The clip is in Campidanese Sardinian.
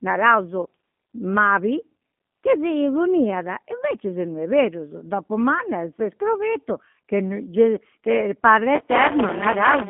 naraus mali, ca si puniat. Invecias non est berus, dopu manna s'est scobertu che ges che padre eterno, naraus,